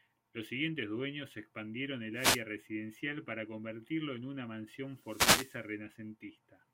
Los siguientes dueños expandieron el área residencial para convertirlo en una mansión fortaleza renacentista.